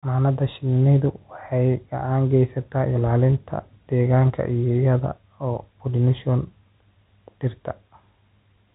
Xannaanada shinnidu waxay gacan ka geysataa ilaalinta deegaanka iyada oo pollination dhirta.